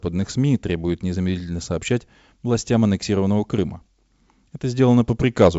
западных СМИ требуют незамедлительно сообщать властям аннексированного Крыма. Это сделано по приказу